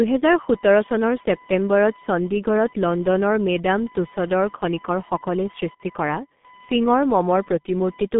দুহেজাৰ সোতৰ চনৰ ছেপ্টেম্বৰত চণ্ডীগড়ত লণ্ডনৰ মেডাম টুছডৰ খনিকৰসকলে সৃষ্টি কৰা সিঙৰ মমৰ প্ৰতিমূৰ্তিটো